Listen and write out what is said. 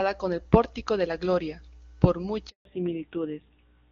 con el Pórtico de la Gloria por sus muchas similitudes.